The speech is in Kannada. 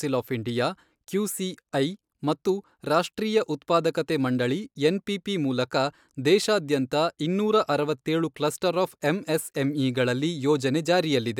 ಆಫ್ ಇಂಡಿಯಾ ಕ್ಯೂಸಿಐ ಮತ್ತು ರಾಷ್ಟ್ರೀಯ ಉತ್ಪಾದಕತೆ ಮಂಡಳಿ ಎನ್ಪಿಸಿ ಮೂಲಕ ದೇಶಾದ್ಯಂತ ಇನ್ನೂರ ಅರವತ್ತೇಳು ಕ್ಲಸ್ಟರ್ ಆಫ್ ಎಂಎಸ್ಎಂಇಗಳಲ್ಲಿ ಯೋಜನೆ ಜಾರಿಯಲ್ಲಿದೆ.